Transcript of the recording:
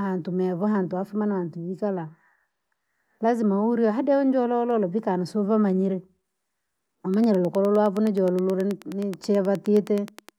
hantu mi vahantu afuma nahantu vikala, lazma wulye hadee njolololwe vi kani siwavamanyire, wamanyire lukolo lwavu ninjolulwi ni- ni- nchee vatite,